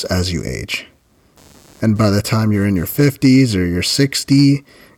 as you age. And by the time you're in your 50s or your sixties, 60,